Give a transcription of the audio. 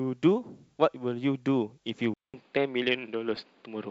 do what will you do if you won ten million dollars tomorrow